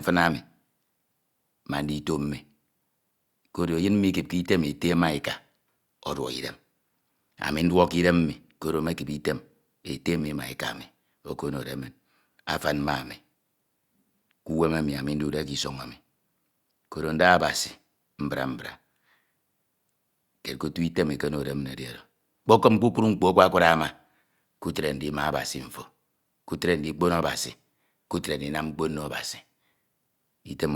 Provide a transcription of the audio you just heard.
mfin ami, ma ndito mmi, koro eyin mikipke item ete ma eka ọduọk idem. Anei ṇduokke idem mmi koro mekip item ete mi ma eka mi okonode min, afan ma anu k’uwem emi anei ndude ke isọñ enu, korondaha Abạsi mora mbra. Kied ke etu item e konode min edi oro. Mkpọkom kpukpru akakura ama kutre ndima Abasi mfo, kutre ndikpono Abasi, kutre ndinam mkpo nno Abasi. Item